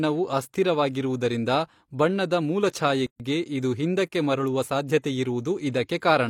ಬಣ್ಣವು ಅಸ್ಥಿರವಾಗಿರುವುದರಿಂದ ಬಣ್ಣದ ಮೂಲಛಾಯೆಗೆ ಇದು ಹಿಂದಕ್ಕೆ ಮರಳುವ ಸಾಧ್ಯತೆಯಿರುವುದು ಇದಕ್ಕೆ ಕಾರಣ.